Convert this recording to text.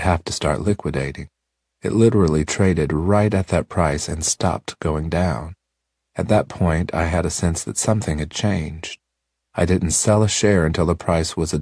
have to start liquidating. It literally traded right at that price and stopped going down. At that point, I had a sense that something had changed. I didn't sell a share until the price was